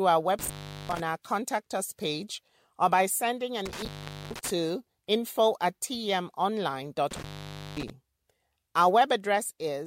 our website our Contact Us page or by sending an to info at tmonline.org. Our web address is